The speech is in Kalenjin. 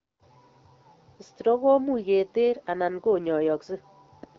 Stroke ko much keter and koinyoyoksei